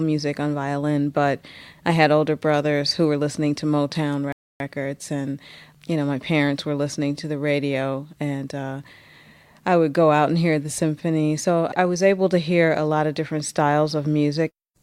music on violin, but I had older brothers who were listening to Motown records, and you know my parents were listening to the radio, and uh, I would go out and hear the symphony. So I was able to hear a lot of different styles of music.